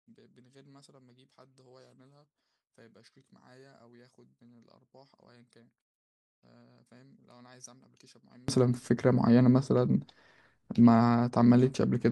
ب- من غير مثلا ما اجيب حد هو يعملها فيبقى شريك معايا او ياخد من الارباح او ايا كان آه، فاهم لو انا عايز اعمل ابلكيشن معين مثلا في فكرة معينة مثلا ما اتعملتش قبل كده